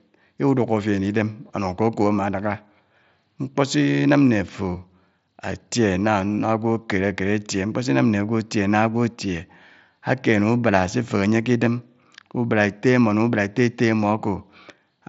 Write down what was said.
idukò fién idèm ánuk ákòkòb ámá ádáká mkpò si nám né àfò átiè nà ágwò kèdè kèdè átiè mkpò si nám nè ágwò átie ná ágwò átiè ákéné ubárá si féhé ányè k'idèm, ubárá èttè ámò, nè ubárá étté étté ámò